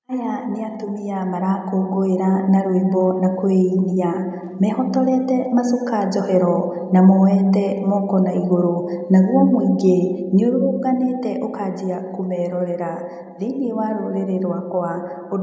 Aya nĩ atumia marakũngũĩra na rwĩmbo na kwĩinia. Mehotorete macuka njohero, na moete moko naigũrũ. Naguo mũingĩ, nĩũrũrũnganĩte ũkaanjia kũmeerorera. Thĩiniĩ wa rũrĩrĩ rwakwa, ũndũ